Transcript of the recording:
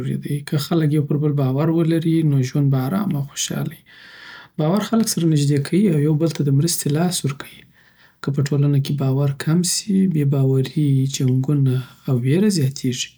دی که خلک یو پر بل باور ولري نو ژوند به ارام او خوشحاله وی باور خلک سره نږدې کوي او یو دبل ته د مرستې لاس ورکوی که په ټولنه کې باور کم شي، بې باوري، جنګونه او وېره زیاتیږي.